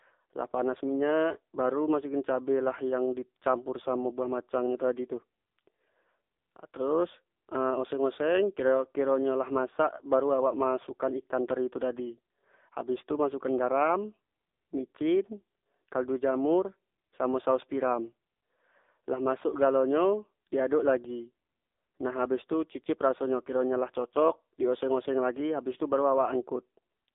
lah panas minyak baru masukin cabe langsung di campur samo buah macang tadi tu terus oseng- oseng kiro- kiro nyo lah masak baru awak masuk kan ikan teri tu tadi habis tu masuk kan garam, micin, kaldu jamur samo saos tiram, lah masuk galo nyo di aduk lagi nah habisn tu cicip raso nyo, kiro nyo lah cocok, di oseng- oseng lagi, nah siap tu baru awak angkut.